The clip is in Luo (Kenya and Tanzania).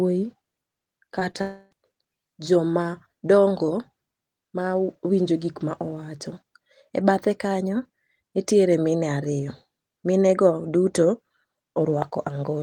kata joma dongo ma winjo gima owacho e bathe kanyo nitiere mine ariyo mine go duto orwako angolo.